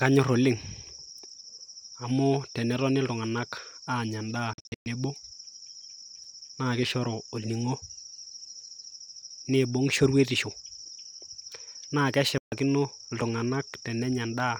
kanyor oleng amu tenetoni iltungana aanya edaa tenebo.na kishoru olning'o neibung shoruetisho. naa keshipakino iltunganak tenenya edaa